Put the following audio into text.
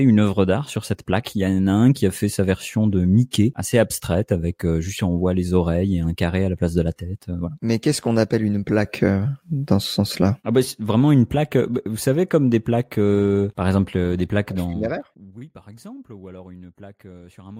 une œuvre d'art sur cette plaque. Il y en a un qui a fait sa version de Mickey, assez abstraite, avec juste on voit les oreilles et un carré à la place de la tête. Mais qu'est-ce qu'on appelle une plaque dans ce sens-là ah bah, Vraiment une plaque, bah, vous savez, comme des plaques, par exemple, des plaques dans... Oui, par exemple, ou alors une plaque sur un